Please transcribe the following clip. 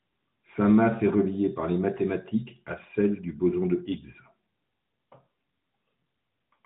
Sa masse est reliée par les mathématiques à celle du boson de Higgs.